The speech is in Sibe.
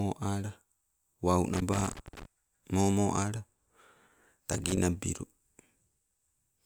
ala wau naba, momo ala tagi nabilu.